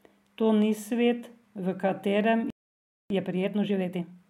To ni svet, v katerem je prijetno živeti.